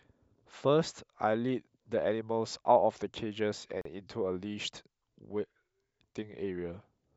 first I lead the animals out of the cages and into a leashed waiting area